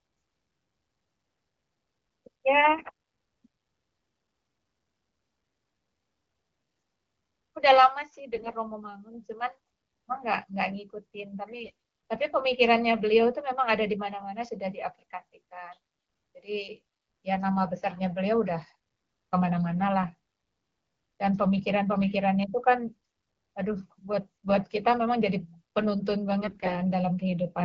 Ya, udah lama sih denger Romo Mangun cuman emang nggak nggak ngikutin tapi tapi pemikirannya beliau tuh memang ada di mana-mana sudah diaplikasikan jadi ya nama besarnya beliau udah kemana-mana lah dan pemikiran-pemikirannya itu kan aduh buat buat kita memang jadi penuntun banget kan dalam kehidupan